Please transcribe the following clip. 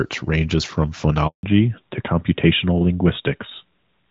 ranges from phonology to computational linguistics.